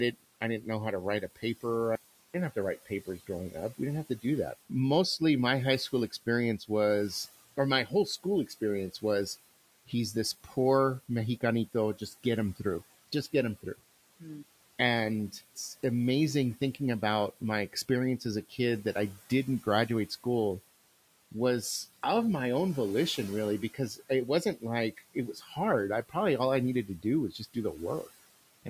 didn't I didn't know how to write a paper. I didn't have to write papers growing up. We didn't have to do that. Mostly my high school experience was or my whole school experience was he's this poor Mexicanito, just get him through. Just get him through. Mm. And it's amazing thinking about my experience as a kid that I didn't graduate school was of my own volition, really, because it wasn't like it was hard. I probably all I needed to do was just do the work, and